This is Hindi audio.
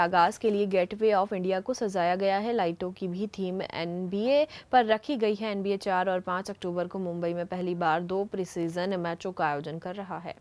आगाज के लिए गेटवे ऑफ इंडिया को सजाया गया है लाइटों की भी थीम ए पर रखी गई है ए चार और 5 अक्टूबर को मुंबई में पहली बार दो प्रीसीजन मैचों का आयोजन कर रहा है